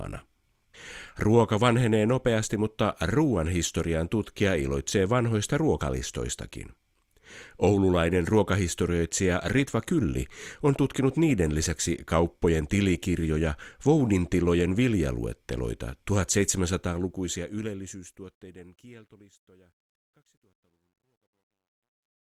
Ruoka vanhenee nopeasti, mutta ruoan historian tutkija iloitsee vanhoista ruokalistoistakin. Oululainen ruokahistorioitsija Ritva Kylli on tutkinut niiden lisäksi kauppojen tilikirjoja, voudintilojen viljaluetteloita, 1700-lukuisia ylellisyystuotteiden kieltolistoja, 2000-luvun ruokablogeja ja niin